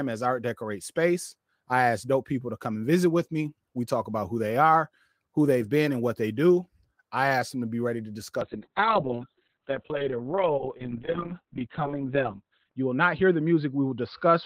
as art decorates space. I ask dope people to come and visit with me. We talk about who they are, who they've been, and what they do. I ask them to be ready to discuss an album that played a role in them becoming them. You will not hear the music we will discuss